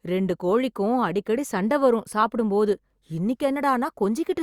ரெண்டு கோழிக்கும் அடிக்கடி சண்டை வரும் சாப்பிடும் போது , இன்னைக்கு என்னடானா கொஞ்சிகிட்டு